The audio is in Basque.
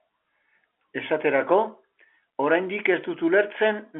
Esaterako, oraindik ez dut ulertzen